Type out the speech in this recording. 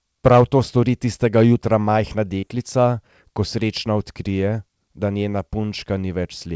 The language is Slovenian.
Prav to stori tistega jutra majhna deklica, ko srečna odkrije, da njena punčka ni več